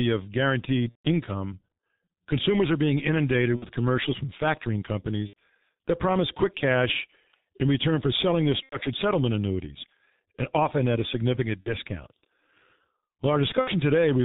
of guaranteed income, consumers are being inundated with commercials from factoring companies that promise quick cash in return for selling their structured settlement annuities, and often at a significant discount. Well, our discussion today